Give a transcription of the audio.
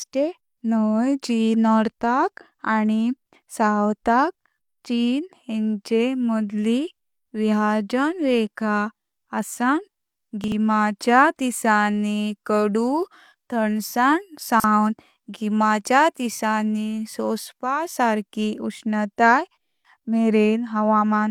न्हाय जी नॉरथाक आनी साउथाक चिनी हेंचे मडली विहाजां रेखा आसा गिमाच्या दिसानी कडू थंडसान सावन गिमाच्या दिसानी सोंसपा सरकी उष्णताय मेरें हवामानांत